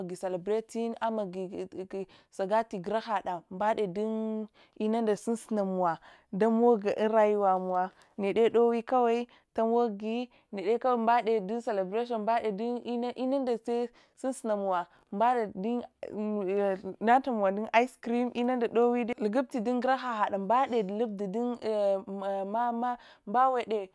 celebrating amagai sagata gurahada dun’inunda sunsunammowa moga unrayuwamowa nede dowi kawai tamogi nedekawai mbad dun celebrating inunda sunsunamowa, mbade dun oete brawon, niche mbaɗe inunda sunsunamowa mbade dwi lakamowa dun ice cream munda dowin lungupti dungurahada mbade inngupta, bawede